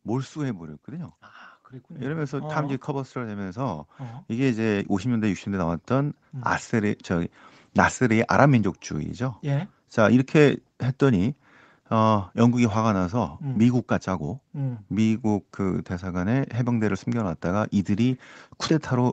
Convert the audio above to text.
몰수해 버렸거든요. 아, 그랬군요. 이러면서 어. 탐지 커버스를 내면서 어. 이게 이제 50년대 60년대 나왔던 음. 아세리 저 나스리의 아랍 민족주의죠. 예. 자, 이렇게 했더니 어, 영국이 화가 나서 음. 미국과 짜고 음. 미국 그 대사관에 해병대를 숨겨놨다가 이들이 쿠데타로